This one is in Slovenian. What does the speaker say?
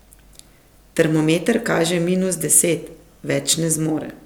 Termometer kaže minus deset, več ne zmore.